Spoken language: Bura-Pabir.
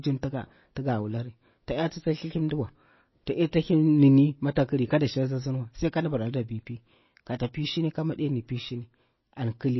ntakah tuga wulari. tada tsi- tsin thlin aɗuwa tadita hiri nini kaɗa shaksi asiniwa sai kandu baralaɗa vipi ka pi shin ka madayar shiɗa anki